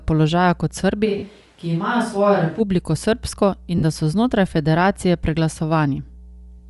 položaja kot Srbi, ki imajo svojo Republiko srbsko, in da so znotraj federacije preglasovani.